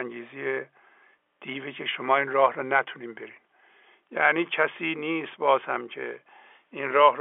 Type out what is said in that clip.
انگیزیه دیوه که شما این راه رو نتونیم برین یعنی کسی نیست بازم که این راه